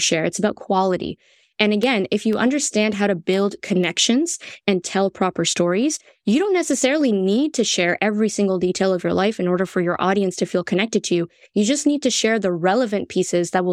share, it's about quality. And again, if you understand how to build connections and tell proper stories, you don't necessarily need to share every single detail of your life in order for your audience to feel connected to you. You just need to share the relevant pieces that will